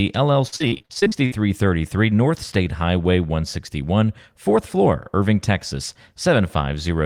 LLC. 6333 North State Highway 161, 4th floor, Irving, Texas, 75038.